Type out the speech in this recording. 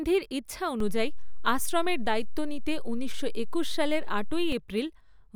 গান্ধীর ইচ্ছা অনুযায়ী আশ্রমের দায়িত্ব নিতে ঊনিশশো একুশ সালের আটই এপ্রিল